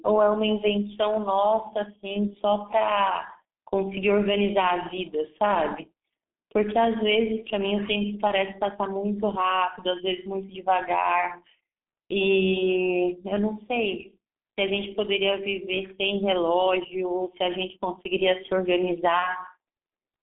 Ou é uma invenção nossa, assim, só pra conseguir organizar a vida, sabe? Porque às vezes, para mim, o tempo parece passar muito rápido, às vezes muito devagar. E eu não sei se a gente poderia viver sem relógio, ou se a gente conseguiria se organizar.